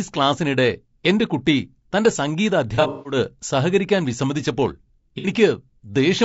ക്ലാസ്സിനിടെ എൻ്റെ കുട്ടി തൻ്റെ സംഗീത അദ്ധ്യാപകനോട് സഹകരിക്കാൻ വിസമ്മതിച്ചപ്പോൾ എനിക്ക് ദേഷ്യം